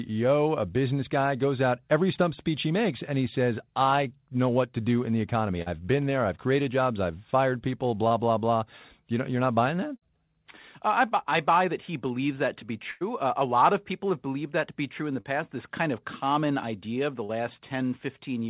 CEO, a business guy, goes out every stump speech he makes and he says, I know what to do in the economy. I've been there, I've created jobs, I've fired people, blah, blah, blah. You know, you're not buying that? Uh, I, I, buy that he believes that to be true. Uh, a lot of people have believed that to be true in the past. This kind of common idea of the last 10, 15